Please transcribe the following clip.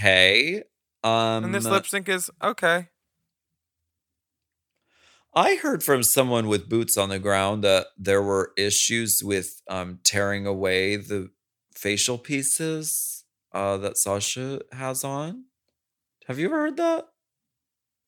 Okay." Um, and this um, lip sync is okay. I heard from someone with boots on the ground that there were issues with um, tearing away the facial pieces uh, that Sasha has on. Have you ever heard that?